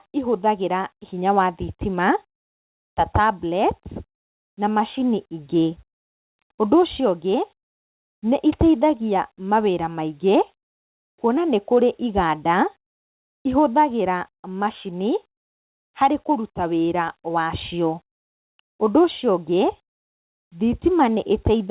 ihũthagĩra hinya wa thitima, ta tablets na macini ingĩ. Ũndũ ũcio ũngĩ, nĩ iteithagia mawĩra maingĩ, kuona nĩ kũrĩ iganda ihũthagĩra macini harĩ kũruta wĩra wacio. Ũndũ ũcio ũngĩ, thitima nĩ